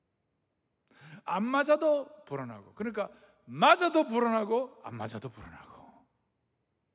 안 맞아도 불안하고 그러니까 맞아도 불안하고 안 맞아도 불안하고